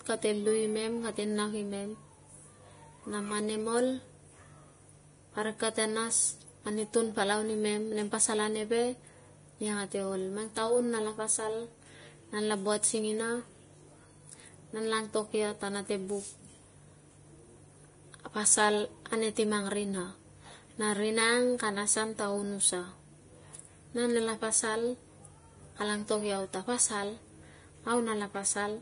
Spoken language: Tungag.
kata lu imem, kate nak imem, na man nem ol, parik kate nas ani tun palau nimem, nem pasal aneve, nia kate ol. Mang taun nala pasal, nanla buat singina nanla antok ia ta nate buk pasal ane ti mang rina na rina ang kana asan ta unusa. Na nala pasal, kala antok iau ta pasal. Au, nala pasal